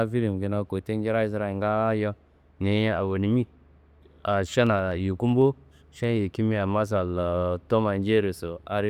filim kuna kote njirayi sirea ngaayo niyi awonimi. A šenna yukum bo, šen yikimia masallo tomma n jeriso adi